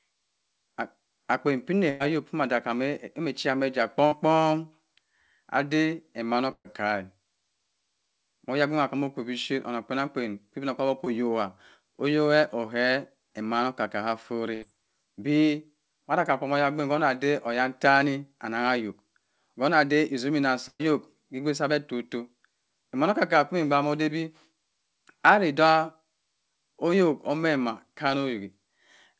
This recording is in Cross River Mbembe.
Akpen ki na ka ayok kẹ ma odak-o echa-i echa ada emanna oka-ka, oyabin nwa mo komma biphyit onnon kpanannkpa ibinakpaabyi okamo oyoma, oyoke ohẹ akpen oka-ka ma tot a bi mada ma aku mo oyobin ovantani ananna ayok, ko ma da azumi na kwa ayok sade totto, omanna okaka chi iminn baat oda bi, oyok omema,